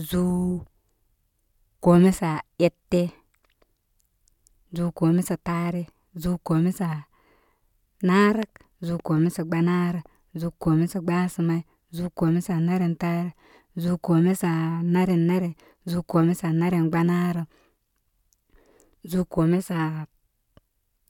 zūū koome saete, zūūkoome sa taare, zūū koome sa naarək zūū koome sa gbanarə, zūū koome sa gbasamay, zūū kome sa naren taare, zūū koome sa narenare, zūū kome sa naren gbanarə, zūū koome sa.